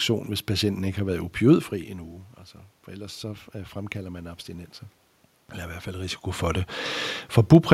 hvis patienten ikke har været opioidfri en uge. Altså, for ellers så øh, fremkalder man abstinenser. Eller i hvert fald risiko for det. For